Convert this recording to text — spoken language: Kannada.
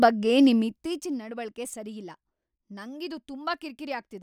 ಬಗ್ಗೆ ನಿಮ್ ಇತ್ತೀಚಿನ್ ನಡವಳಿಕೆ ಸರಿ ಇಲ್ಲ.‌ ನಂಗಿದು ತುಂಬಾ ಕಿರಿಕಿರಿ ಆಗ್ತಿದೆ.